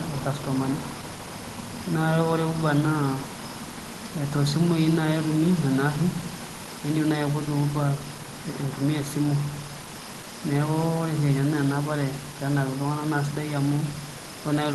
irkastomani naa oreUber naa toosimui naai etumi nena arrin amu iindim naai aipotu Uber itumia esimu neeku ore esiai enaa enapare pee enap iltung'anak naa sidai amu ore naai